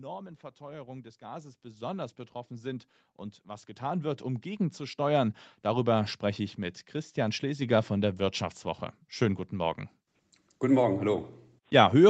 enormen Verteuerung des Gases besonders betroffen sind und was getan wird, um gegenzusteuern. Darüber spreche ich mit Christian Schlesiger von der Wirtschaftswoche. Schönen guten Morgen. Guten Morgen, hallo. Ja, höhere